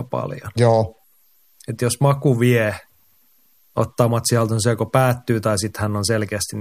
paljon. Joo. Että jos maku vie, ottaa matsi niin se joko päättyy tai sitten hän on selkeästi